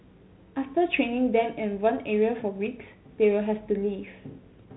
after training them in one area for weeks they will have to leave